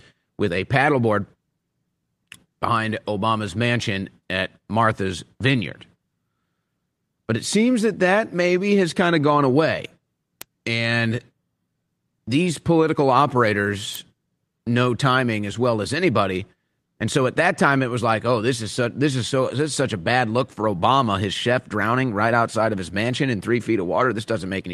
with a paddleboard behind Obama's mansion at Martha's Vineyard. But it seems that that maybe has kind of gone away. And these political operators know timing as well as anybody. And so at that time, it was like, oh, this is this is so this is such a bad look for Obama. His chef drowning right outside of his mansion in three feet of water. This doesn't make any